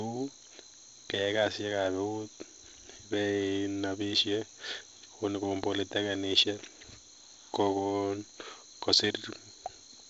keyai kasit ab neut neinabishe Kou politekenishek Kou kosir